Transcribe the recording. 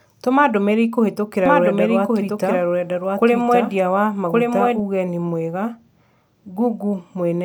Tũma ndũmĩrĩri kũhĩtũkĩra rũrenda rũa tũita kũri mũendia wa maguta uuge nĩ wega Google mwene